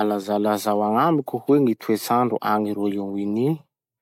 lazalazao agnamiko hoe gny toetsandro agny Royaume-Uni?